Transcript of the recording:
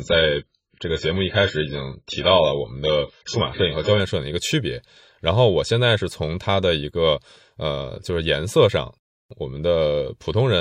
在。这个节目一开始已经提到了我们的数码摄影和胶片摄影的一个区别，然后我现在是从它的一个呃，就是颜色上，我们的普通人